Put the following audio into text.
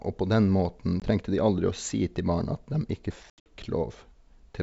Og på den måten trengte de aldri å si til barna at dem ikke fikk lov